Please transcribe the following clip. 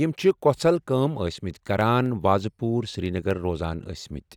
یِم چھِ کوژھل کأم آسمٕتؠ کران وازٕ پورِ سرینگرٕ روزان أسمٕتؠ۔